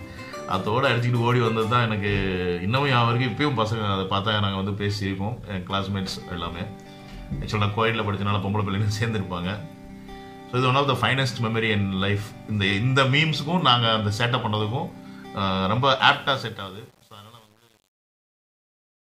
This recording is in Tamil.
அதோட அடிச்சுக்கிட்டு ஓடி வந்தது தான் எனக்கு இன்னமும் யா வரைக்கும் இப்பயும் பசங்க அதை பார்த்தா நாங்கள் வந்து பேசியிருக்கோம் என் கிளாஸ்மேட்ஸ் எல்லாமே ஆக்சுவலாக நான் கோயிலில் படித்தனால பொம்பளை பிள்ளைங்களும் சேர்ந்துருப்பாங்க ஸோ இது one of the finest memory என் லைஃப் இந்த இந்த மீம்ஸுக்கும் நாங்கள் அந்த செட்டப் பண்ணதுக்கும் ரொம்ப ஆப்டாக செட் ஆகுது ஸோ அதனால் வந்து இது வந்து